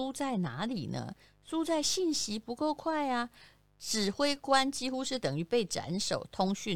在哪里呢？输在信息不够快啊，指挥官几乎是等于被斩首，通讯